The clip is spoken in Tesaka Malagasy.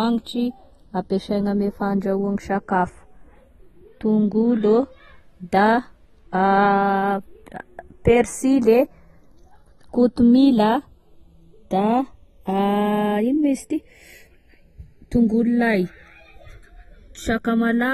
magnitry ampesaigna ame fandraoagne sakafo: tongolo, da a- persile, kotomila, da ino moa izy ty tongolo lay, sakamalao,